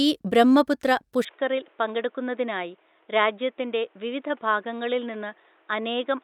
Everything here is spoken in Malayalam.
ഈ ബ്രഹ്മപുത്ര പുഷ്കറില്‍ പങ്കെടുക്കുന്നതിനായി രാജ്യത്തിന്‍റെ വിവിധ ഭാഗങ്ങളില്‍ നിന്ന് അനേകം